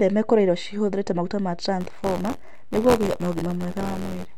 kũrĩa irio cihũrĩte maguta ma transboma nĩguo ũgĩe na ũgima mwega wa mwĩrĩ.